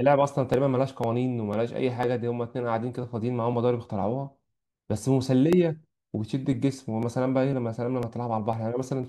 اللعبه اصلا تقريبا ملهاش قوانين وملهاش اي حاجه دي هما اتنين قاعدين كده فاضيين معاهم مضارب اخترعوها بس مسليه وبتشد الجسم ومثلا بقى ايه لما سلام لما تلعب على البحر يعني أنا مثلا